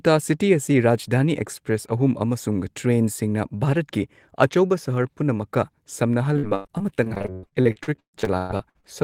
ꯀꯣꯇꯥ city ꯑꯁꯤ Rajdhani express ꯑꯍꯨꯝ ꯑꯃꯁꯨꯡ ꯇꯔꯦꯟꯁꯤꯡꯅ ꯚꯥꯔꯠꯀꯤ ꯑꯆꯧꯕ ꯁꯍꯔ ꯄꯨꯝꯅꯃꯛꯀ ꯁꯝꯅꯍꯜꯂꯤꯕ ꯑꯃꯠꯇ ꯉꯥꯏꯔꯕ ꯏꯂꯦꯛꯇ꯭ꯔꯤꯛꯅ ꯆꯜꯂꯥꯏꯕ